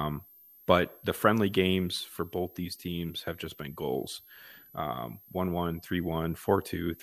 but the friendly games for both these teams have just been goals um, 1 1, 3 1, 4 2,